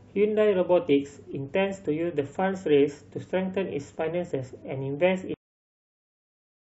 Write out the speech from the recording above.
Hyundai Robotics intends to use the funds raise to strengthen its finances and invest in